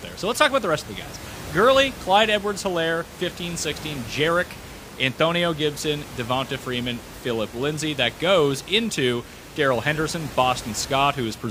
there. So let's talk about the rest of the guys. Gurley, Clyde Edwards Helaire, 15 16, Jerick, Antonio Gibson, Devonta Freeman, Philip Lindsay. That goes into Darrell Henderson, Boston Scott, who is